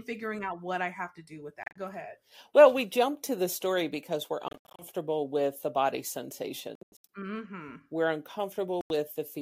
figuring out what I have to do with that. Go ahead. Well, we jump to the story because we're uncomfortable with the body sensations. Mm-hmm. We're uncomfortable with the